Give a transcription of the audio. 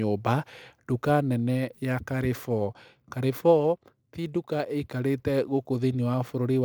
nyũmba, nduka nene ya Carrefour. Carrefour, ti nduka ĩikarĩte gũkũ thĩiniĩ wa bũrũri